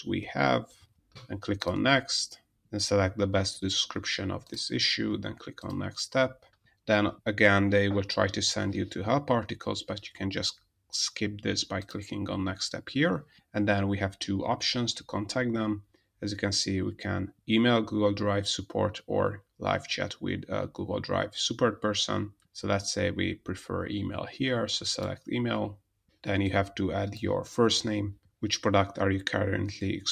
we have and click on next then select the best description of this issue then click on next step then again they will try to send you to help articles but you can just skip this by clicking on next step here and then we have two options to contact them as you can see we can email Google Drive support or live chat with a Google Drive support person so let's say we prefer email here so select email then you have to add your first name which product are you currently